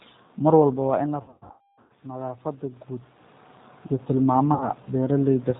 Mar walba waa in la raacaa nadaafadda guud iyo tilmaamaha beeraleyda